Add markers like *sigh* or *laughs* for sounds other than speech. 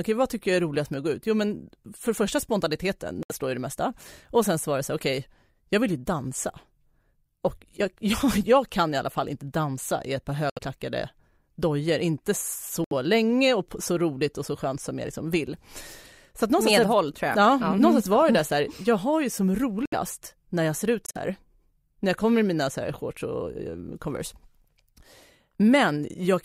Okej, vad tycker jag är roligast med att gå ut? Jo, men för det första spontaniteten, slår ju det mesta. Och sen så var det så här, okej, jag vill ju dansa. Och jag, *laughs* jag, jag kan i alla fall inte dansa i ett par högklackade dojer. Inte så länge och så roligt och så skönt som jag liksom vill. Så att någonstans, Medhåll tror jag. Ja, mm. någonstans var det där så här, jag har ju som roligast när jag ser ut här. När jag kommer i mina så här shorts och eh, Converse. Men jag